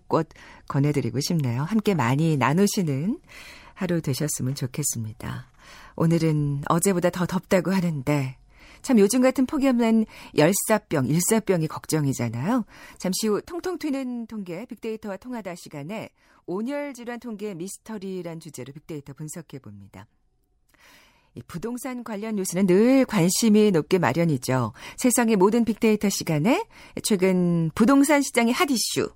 권해드리고 싶네요. 함께 많이 나누시는 하루 되셨으면 좋겠습니다. 오늘은 어제보다 더 덥다고 하는데 참 요즘 같은 폭염 은 열사병, 일사병이 걱정이잖아요. 잠시 후 통통 튀는 통계 빅데이터와 통하다 시간에 온열 질환 통계 미스터리란 주제로 빅데이터 분석해 봅니다. 이 부동산 관련 뉴스는 늘 관심이 높게 마련이죠. 세상의 모든 빅데이터 시간에 최근 부동산 시장의 핫 이슈